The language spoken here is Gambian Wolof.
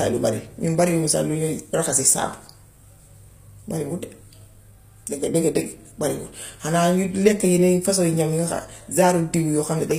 yi du bare, ñun bariwuñ sax lu ñuy raxase saabu, bariwut de. Dëgg-dëgg bariwut de xanaa lekk yi yenn façon nam yi nga xam ne genre u diw yoo xam ne day